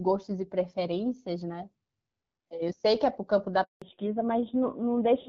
gostos e preferências, né? Eu sei que é para o campo da pesquisa, mas não, não deixa